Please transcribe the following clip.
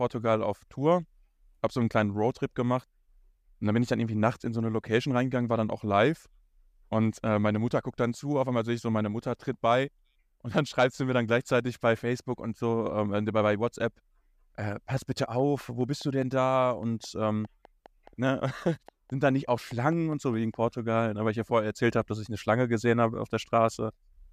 Portugal auf Tour, habe so einen kleinen Roadtrip gemacht. Und dann bin ich dann irgendwie nachts in so eine Location reingegangen, war dann auch live. Und äh, meine Mutter guckt dann zu, auf einmal sehe ich so, meine Mutter tritt bei. Und dann schreibst du mir dann gleichzeitig bei Facebook und so, ähm, äh, bei, WhatsApp, äh, pass bitte auf, wo bist du denn da? Und ähm, ne, sind da nicht auch Schlangen und so wegen Portugal, ne, weil ich ja vorher erzählt habe, dass ich eine Schlange gesehen habe auf der Straße.